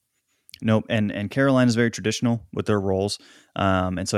Nope. And and Carolina is very traditional with their roles, um, and so